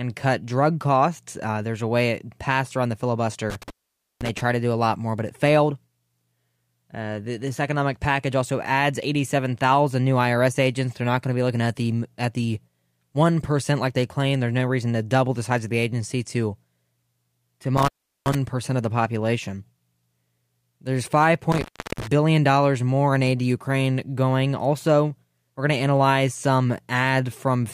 and cut drug costs. Uh, there's a way it passed around the filibuster, tried to do a lot more, but it failed. Uh, this economic package also adds 87,000 new IRS agents. They're not going to be looking at the at the one percent like they claim. There's no reason to double the size of the agency to to one percent of the population. There's $5.5 billion more in aid to Ukraine going. Also, we're going to analyze some ad from